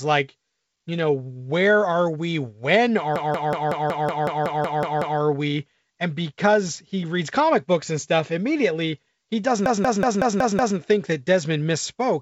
like, you know, where are we? When are we? And because he reads comic books and stuff, immediately he doesn't think that Desmond misspoke.